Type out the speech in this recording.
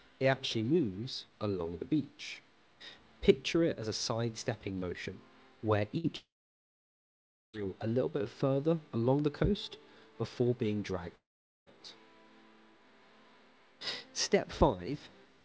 it actually moves along the beach. Picture it as a sidestepping motion, where each material a little bit further along the coast before being dragged out. Step 5